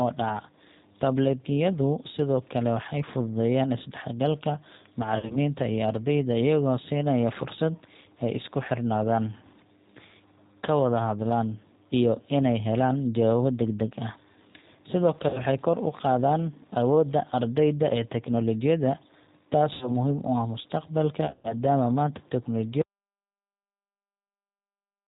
oo dhaca. Tablet yadu sidoo kale waxay fududeeyaan is-dhexgalka macallimiinta iyo ardayda, iyagoo siinaya fursad ay isku xirnaadaan, ka wada hadlaan, iyo inay helaan jawaabo deg-deg ah. Sidoo kale, waxay kor u qaadaan awoodda ardayda ee tiknoolajiyada, taas muhiim u ah mustaqbalka, maadaama maanta tiknoolajiyadu